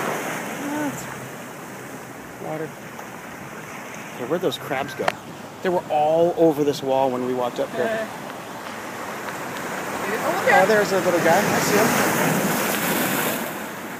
water. Okay, where'd those crabs go? They were all over this wall when we walked up here. Uh, oh, there. oh, there's a little guy. I see him.